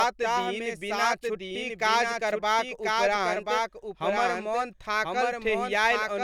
सप्ताहमे सात दिन बिना छुट्टी काज करबाक उपरान्त हमर मन थाकल